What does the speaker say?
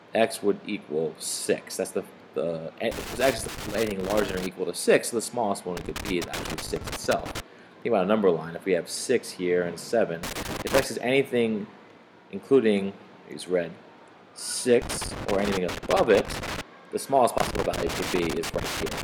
x would equal 6. That's the because eh, x is anything larger than equal to 6, so the smallest one it could be is actually 6 itself. Think about a number line. If we have 6 here and 7, if x is anything including, use red, 6 or anything above it, the smallest possible value could be is right here.